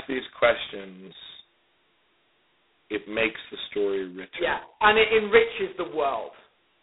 these questions, it makes the story richer. Yeah. And it enriches the world.